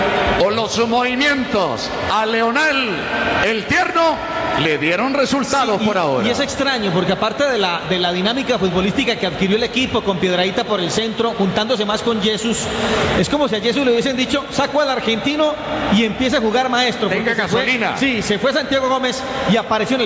o los movimientos a Leonel, el tierno, le dieron resultados por ahora. Y es extraño porque aparte de la, de la dinámica futbolística que adquirió el equipo con Piedradita por el centro, juntándose más con Jesús, es como si a Jesús le hubiesen dicho, saco al argentino y empieza a jugar maestro. Tenga gasolina. sí, se fue Santiago Gómez y apareció en el